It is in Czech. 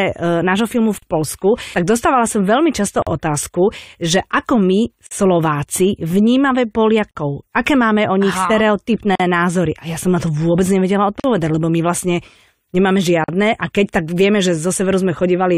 e, nášho filmu v Polsku, tak dostávala som veľmi často otázku, že ako my Slováci vnímame Poliakov, aké máme o nich Aha. stereotypné názory. A ja som na to vôbec nevedela odpovedať, lebo my vlastne nemáme žiadne a keď tak vieme, že zo severu sme chodívali